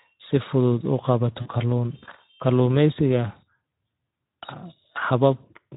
si fudud u qabato kalluun. Kalluumaysiga habab